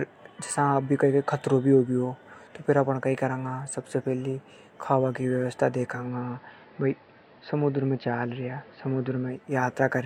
जसा कई भी खतरों होग्यो तो फैली खाबा की व्यवस्था देखेंगा । घर से लेके